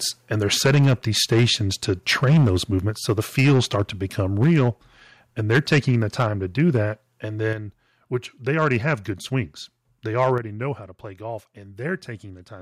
and they're setting up these stations to train those movements so the feels start to become real and they're taking the time to do that and then which they already have good swings. They already know how to play golf and they're taking the time